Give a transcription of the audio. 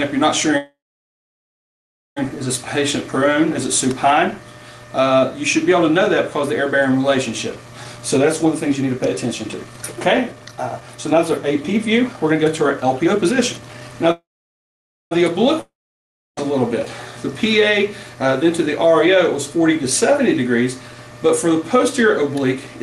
up, you're not sure is this patient prone, is it supine? Uh, you should be able to know that because the air barium relationship. So that's one of the things you need to pay attention to. Okay? Uh, so now that's our AP view. We're going to go to our LPO position. Now the obliquity a little bit. The PA, uh, then to the RAO, it was 40 to 70 degrees. But for the posterior oblique,